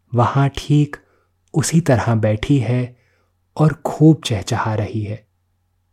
वहाँ ठीक उसी तरह बैठी है और खूब चहचहा रही है